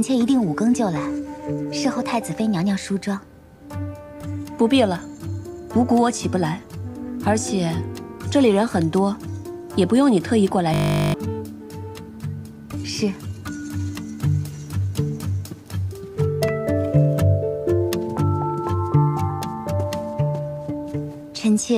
妾一定五更就来，侍候太子妃娘娘梳妆。不必了，五谷我起不来，而且。这里人很多，也不用你特意过来是，臣妾